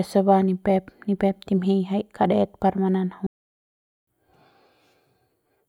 se ni pep ni pep timji ngjai kadet par mananjut.